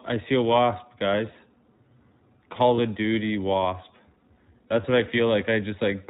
I see a wasp, guys. Call of Duty wasp. That's what I feel like. I just like